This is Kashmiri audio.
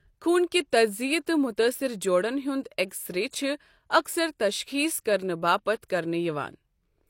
خوُنٕكہِ تجزِیہ تہٕ مُتٲصرٕ جوڑَن ہُنٛد ایکس رے چھِ اَکثَر تشخیٖص کرنہٕ باپتھ کرنہٕ یِوان ۔